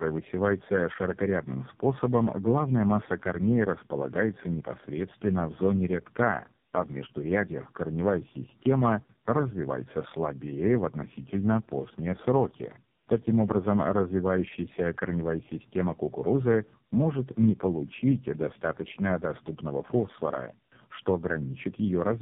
высевается широкорядным способом, главная масса корней располагается непосредственно в зоне редка, а в междурядьях корневая система развивается слабее в относительно поздние сроки. Таким образом, развивающаяся корневая система кукурузы может не получить достаточно доступного фосфора, что ограничит ее